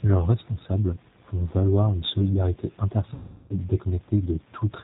Leurs responsables font valoir une solidarité intersyndicale déconnectée de toute